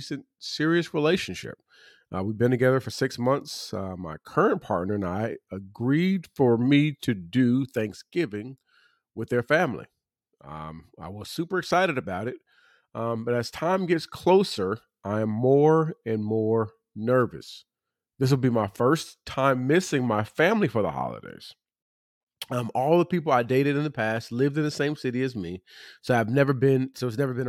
recent, serious relationship. Uh, we've been together for six months. Uh, my current partner and I agreed for me to do Thanksgiving with their family. Um, I was super excited about it. Um, but as time gets closer, I am more and more nervous. This will be my first time missing my family for the holidays um, all the people I dated in the past lived in the same city as me, so I've never been. So it's never been